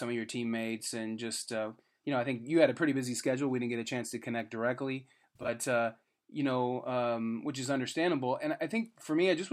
some of your teammates and just uh, you know I think you had a pretty busy schedule. We didn't get a chance to connect directly, but uh, you know um, which is understandable. And I think for me, I just